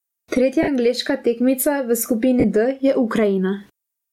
Tretja angleška tekmica v skupini D je Ukrajina.